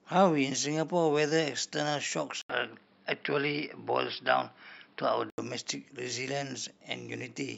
how we in Singapore weather external shocks actually boils down to our domestic resilience and unity